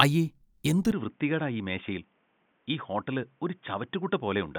അയ്യേ ! എന്തൊരു വൃത്തികേടാ ഈ മേശയിൽ , ഈ ഹോട്ടല് ഒരു ചവറ്റുകുട്ട പോലെ ഉണ്ട്!